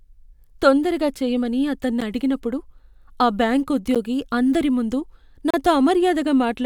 తొందరగా చెయ్యమని అతన్ని అడిగినప్పుడు, ఆ బ్యాంకు ఉద్యోగి అందరి ముందు నాతో అమర్యాదగా